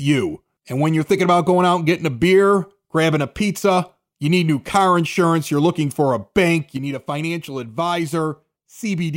you. And when you're thinking about going out and getting a beer, grabbing a pizza, you need new car insurance, you're looking for a bank, you need a financial advisor, CBD